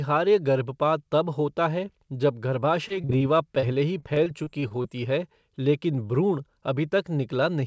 अपरिहार्य गर्भपात तब होता है जब गर्भाशय ग्रीवा पहले ही फैल चुकी होती है, लेकिन भ्रूण अभी तक निकला नहीं